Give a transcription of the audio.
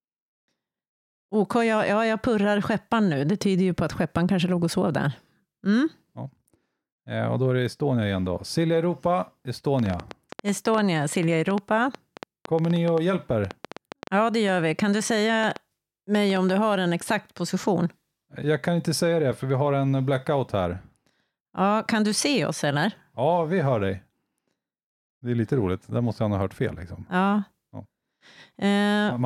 OK, ja, ja, jag purrar skeppan nu. Det tyder ju på att skeppan kanske låg och sov där. Mm? Ja. Eh, och då är det Estonia igen då. Silja Europa, Estonia. Estonia, Silja Europa. Kommer ni och hjälper? Ja, det gör vi. Kan du säga mig om du har en exakt position? Jag kan inte säga det, för vi har en blackout här. Ja, kan du se oss eller? Ja, vi hör dig. Det är lite roligt. Där måste han ha hört fel. Liksom. Ja. Eh. ja. man